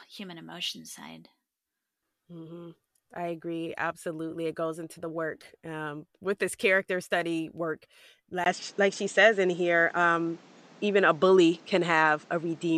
human emotion side. Mm-hmm. I agree absolutely. It goes into the work um, with this character study work. Last, like she says in here, um, even a bully can have a redeeming